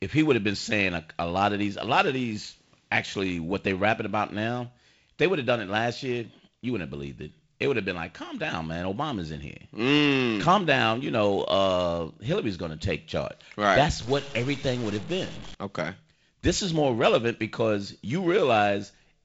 if he would have been saying a, a lot of these, a lot of these, actually, what they are rapping about now, they would have done it last year. You wouldn't have believed it. It would have been like, calm down, man. Obama's in here. Mm. Calm down. You know, uh, Hillary's going to take charge. Right. That's what everything would have been. Okay. This is more relevant because you realize